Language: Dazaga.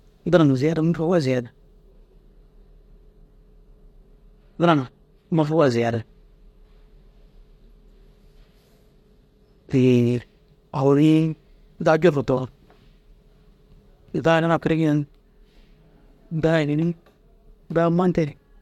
denama marawahid ziyada teer ogoni daa gii fortuwo daa ina na kuri ken daa ninig daa maa nerig